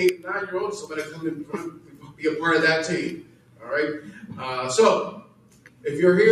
eight, nine year olds. Somebody come and be a part of that team. All right. Uh, so if you're